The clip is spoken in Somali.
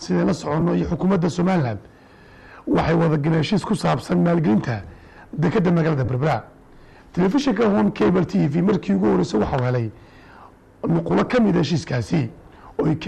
sideen la soconno iyo xukuumadda somalilan waxay wadageen heshiis ku saabsan maalgelinta dekedda magaalada berbera telefishinka hon cable t v markii ugu horreysa waxau helay nuqulo ka mida ah heshiiskaasi oo ay ka